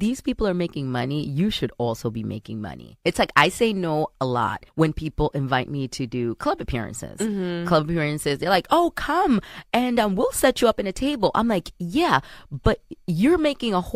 these people are making money, you should also be making money. It's like I say no a lot when people invite me to do club appearances. Mm-hmm. Club appearances, they're like, oh, come and um, we'll set you up in a table. I'm like, yeah, but you're making a whole